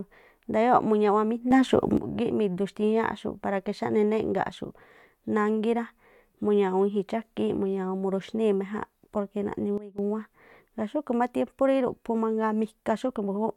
ndayóo̱ꞌ muñawa̱nmijná xu̱ꞌ mu̱gíꞌ mi̱du̱ xtíñaꞌxu̱ꞌ paraque xáꞌni néꞌnga̱ꞌxu̱ꞌ nágí rá. Mu̱ñawu̱un i̱jin chákiin, mu̱ñawu̱un muruxníi̱ méjánꞌ porque naꞌni migúwán. Ngaa̱ xúꞌkhu̱ má tiempú rí ruꞌphu mangaa, mika xúꞌkhu̱ mbu̱júúꞌ,